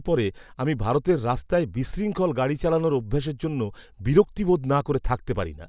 পরে, আমি ভারতের রাস্তায় বিশৃঙ্খল গাড়ি চালানোর অভ্যাসের জন্য বিরক্তি বোধ না করে থাকতে পারি না!